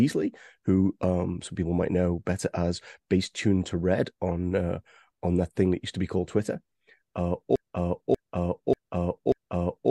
Beesley, who um, some people might know better as Bass Tune to Red on, uh, on that thing that used to be called Twitter. Uh, also, Sean,